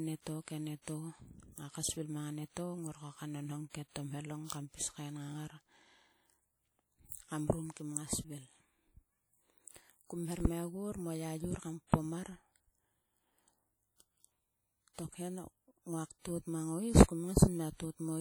kenieto kentieto. Ngaka svul mang annieto. Ngor koka nhong ke tomheleng kam pis kain nang ngar. Kam rum kim nga svil. Kum her mia gor mo yayor kam kpom mar. Tokhe nguak tot mango is. kum ngai smia toot mo